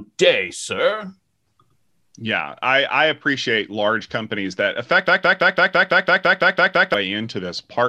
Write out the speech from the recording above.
day, sir. Yeah, I, I appreciate large companies that effectively way into this,